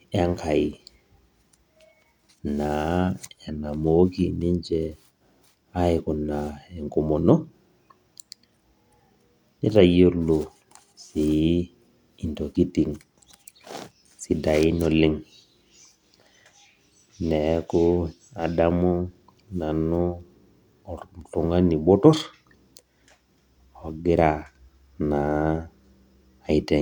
enkai matejo naa enamooki ninche aikuna enkomono nitayiolo si ntokitin sidain oleng neaku adamu nanu oltungani botor ogira naa